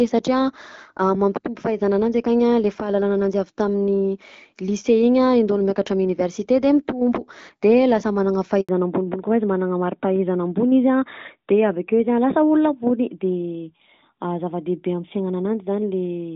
satria mampitombo fahaizana ananjy akany le fahalalana ananjy avy tamin'ny lisea iny endaony miakatra amin'universite de mitombo de lasa magnagna fahaizagna ambonimbony koa izy magnagna maripahaizana ambony izy a de avekeo izy lasa olona ambony de a zava-dehibe amin'ny fiaignana ananjy zany le